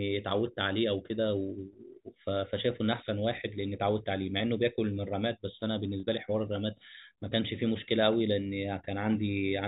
اتعودت عليه او كده و... ف- فشايفه ان احسن واحد لاني اتعودت عليه مع انه بياكل من الرامات بس انا بالنسبه لي حوار الرامات ما كانش فيه مشكله قوي لان كان عندي